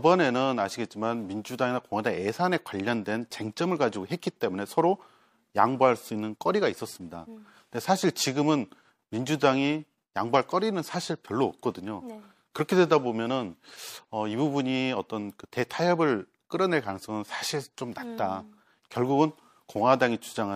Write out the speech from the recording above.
저번에는 아시겠지만 민주당이나 공화당 예산에 관련된 쟁점을 가지고 했기 때문에 서로 양보할 수 있는 거리가 있었습니다. 음. 근데 사실 지금은 민주당이 양보할 거리는 사실 별로 없거든요. 네. 그렇게 되다 보면은 어, 이 부분이 어떤 그 대타협을 끌어낼 가능성은 사실 좀 낮다. 음. 결국은 공화당이 주장하는